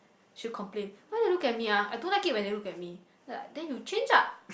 she'll complain why they look at me ah I don't like it when they look at me then I like then you change ah